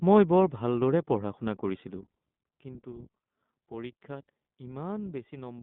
মই বৰ ভালদৰে পঢ়া-শুনা কৰিছিলো কিন্তু পৰীক্ষাত ইমান বেছি